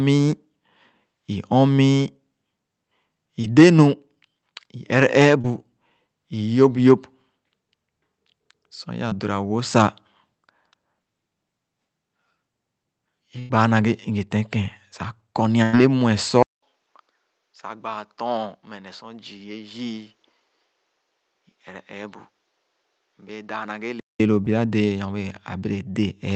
mii, i-ɔ̃n mii, i-de nu, i-ẽrẽ eebu, i-yõp yõp. Sor i-ãã dora-wó sah, i-gbaa na ghe i-ghi tèn kẽn sah kɔr-nia le-mue sɔr, sah gbaa tɔɔn mme sor zii, é yii. É ẽrẽ eebu. Mbe dãã na ghe lee le lo déé nyor bẽẽ a bere déé